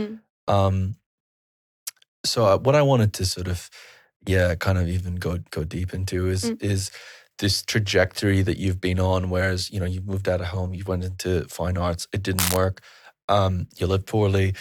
mm. um so uh, what i wanted to sort of yeah kind of even go go deep into is mm. is this trajectory that you've been on whereas you know you moved out of home you went into fine arts it didn't work um you lived poorly